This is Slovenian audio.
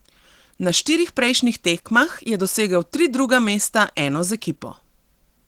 Na štirih prejšnjih tekmah je dosegel tri druga mesta, eno z ekipo.